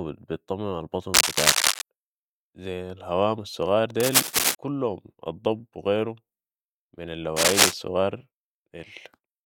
و البتطمم البطن كتار ، ذي الهوام الصغار ديل كلهم الضب و غيرو ، من اللواييق الصغار ديل